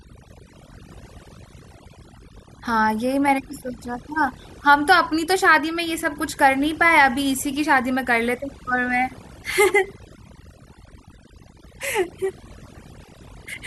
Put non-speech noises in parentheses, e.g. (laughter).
हाँ यही मैंने भी सोचा था हम तो अपनी तो शादी में ये सब कुछ कर नहीं पाए अभी इसी की शादी में कर लेते और मैं (laughs)